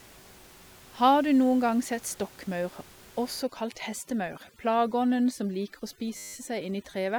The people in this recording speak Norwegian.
Har du noen gang sett stokkmaur, også kalt hestemaur, plageånden som liker å spise seg inn i treverket?